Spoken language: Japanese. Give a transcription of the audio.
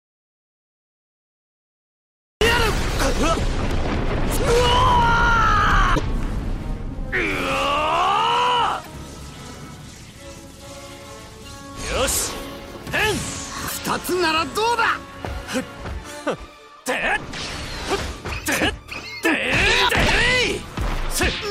うわよし変二つならどうだっ